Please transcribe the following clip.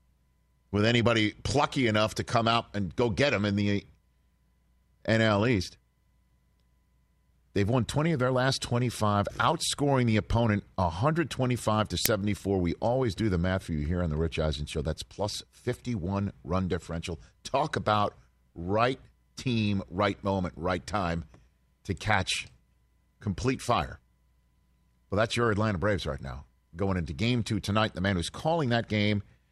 with anybody plucky enough to come out and go get them in the NL East. They've won 20 of their last 25, outscoring the opponent 125 to 74. We always do the math for you here on the Rich Eisen Show. That's plus 51 run differential. Talk about right team, right moment, right time to catch complete fire. Well, that's your Atlanta Braves right now. Going into game two tonight, the man who's calling that game